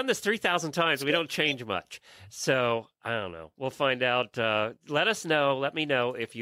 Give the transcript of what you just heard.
this three thousand times. We don't change much. So I don't know. We'll find out. Uh, let us know. Let me know if you